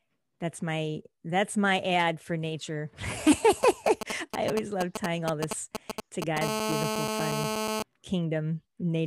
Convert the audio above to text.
That's my that's my ad for nature. I always love tying all this to God's beautiful, fun kingdom